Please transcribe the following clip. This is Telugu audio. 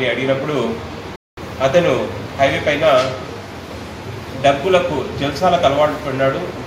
అడిగినప్పుడు అతను హైవే పైన డబ్బులకు జల్సాలకు అలవాటు పడినాడు